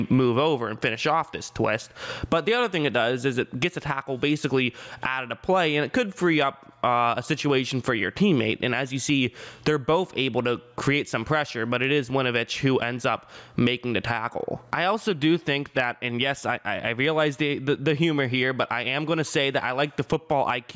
move over and finish off this twist. But the other thing it does is it gets a tackle basically out of the play, and it could free up uh, a situation for your teammate. And as you see they're both able to create some pressure, but it is Winovich who ends up making the tackle. I also do think that, and yes, I, I, I realize the, the, the, humor here, but I am going to say that I like the football IQ